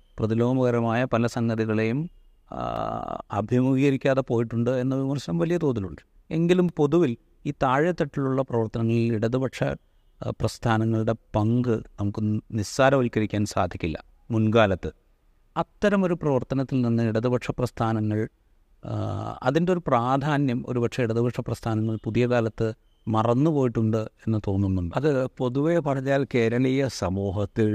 പ്രതിലോമകരമായ പല സംഗതികളെയും അഭിമുഖീകരിക്കാതെ പോയിട്ടുണ്ട് എന്ന വിമർശനം വലിയ തോതിലുണ്ട് എങ്കിലും പൊതുവിൽ ഈ താഴെത്തട്ടിലുള്ള പ്രവർത്തനങ്ങളിൽ ഇടതുപക്ഷ പ്രസ്ഥാനങ്ങളുടെ പങ്ക് നമുക്ക് നിസ്സാരവൽക്കരിക്കാൻ സാധിക്കില്ല മുൻകാലത്ത് അത്തരമൊരു പ്രവർത്തനത്തിൽ നിന്ന് ഇടതുപക്ഷ പ്രസ്ഥാനങ്ങൾ അതിൻ്റെ ഒരു പ്രാധാന്യം ഒരുപക്ഷെ ഇടതുപക്ഷ പ്രസ്ഥാനങ്ങൾ പുതിയ കാലത്ത് മറന്നുപോയിട്ടുണ്ട് എന്ന് തോന്നുന്നുണ്ട് അത് പൊതുവെ പറഞ്ഞാൽ കേരളീയ